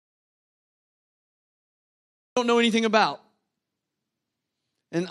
don't know anything about. And